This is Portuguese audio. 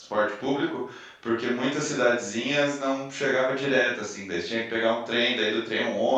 transporte público, porque muitas cidadezinhas não chegava direto, assim, daí você tinha que pegar um trem, daí do trem um